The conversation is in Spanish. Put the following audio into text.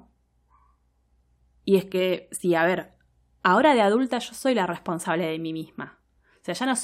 Y es que, sí, a ver, ahora de adulta yo soy la responsable de mí misma. O sea, ya no